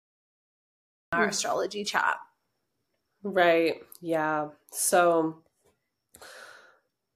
money our hmm. astrology chart? Right. Yeah. So